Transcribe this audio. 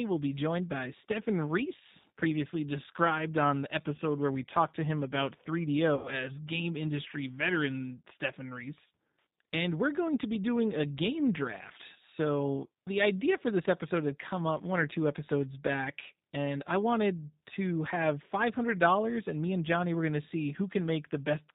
will be joined by Stephan Reese, previously described on the episode where we talked to him about 3DO as game industry veteran Stephan Reese. And we're going to be doing a game draft. So, the idea for this episode had come up one or two episodes back, and I wanted to have $500, and me and Johnny were going to see who can make the best